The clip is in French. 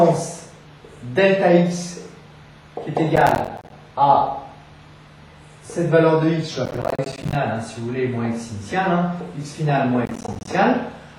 distance delta x qui est égale à cette valeur de x, je l'appellerai x final hein, si vous voulez, moins x initial, hein, x final moins x initial.